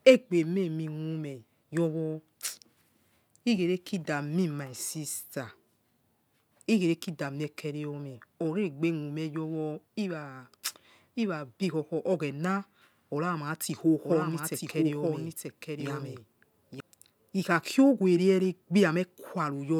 egbe emema mumeh yor wor stu igereke idami my sister igereje idamie ekerio meh oregbe mume yor wor ira bikho kho oghena ora mati khokho nitse ekerio meh yameh ikha ki owe reh eregbia meh qua aro youri